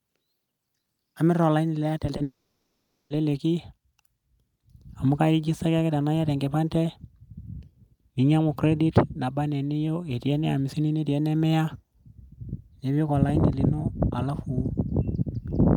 amir olaini le artel teleleki amu kairijistaki ake tenaa iyata engipante, ninyang'u kredit naba enaa eniyieu etii ene amisini ,neetii ene miya nipik olaini lino alafu